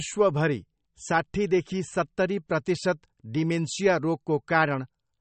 विश्वभरि साट्ठीदेखि सत्तरी प्रतिसत डिमेन्सिया रोगको कारण